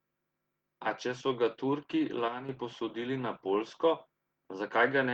A če so ga Turki lani posodili na Poljsko, zakaj ga ne